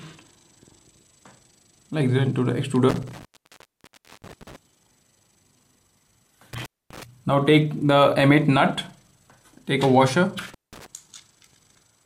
like this into the extruder now take the M8 nut take a washer